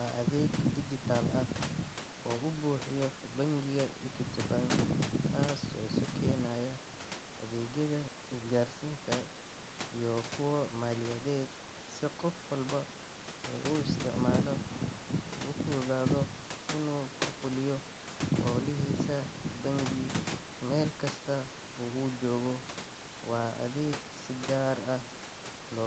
waa adeeg dijitaal ah oo uu bixiyo bangiga Equity Bank, kaas oo isu keenaya adeegyada isgaarsiinta iyo kuwa maaliyadeed si qof walba oo isticmaala uu ugu fududaado inuu ku fuliyo hawlihiisa bangi meel kasta oo uu joogo. Waa adeeg si gaar ah